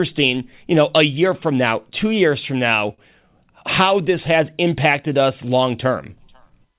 interesting, you know, a year from now, two years from now, how this has impacted us long term.